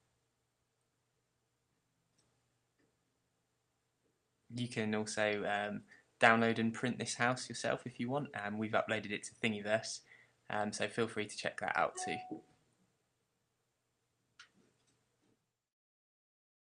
You can also um, download and print this house yourself if you want. Um, we've uploaded it to Thingiverse, um, so feel free to check that out too.